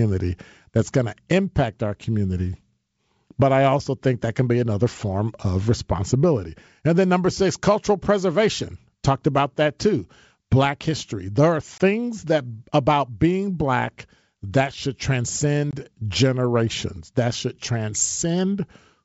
community that's going to impact our community. But I also think that can be another form of responsibility. And then number six, cultural preservation. Talked about that too. Black history. There are things that about being black that should transcend generations, that should transcend